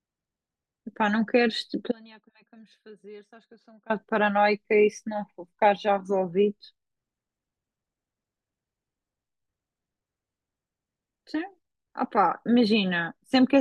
Epá, não queres te planear bocado paranoica e se não for ficar já resolvido? Sim. Ah pá, imagina, sempre queres